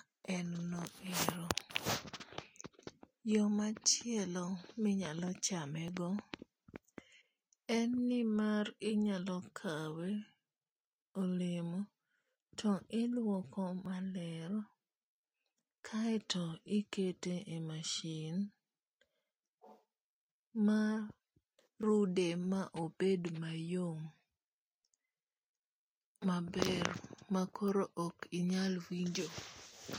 en no ero. Yo machielo minyalo chame go en ni mar inyalo kawe olemo to iluoko maler kaeto ikete e masin ma rude ma obed mayom maber makoro ok inyal winjo